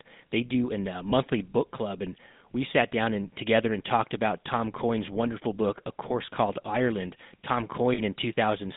They do a uh, monthly book club, and we sat down and together and talked about Tom Coyne's wonderful book, A Course Called Ireland. Tom Coyne in 2007